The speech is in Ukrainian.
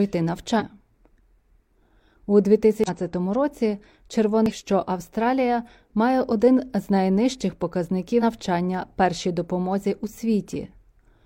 пройти навчання? У 2017 році Червоний що Австралія має один з найнижчих показників навчання першій допомозі у світі.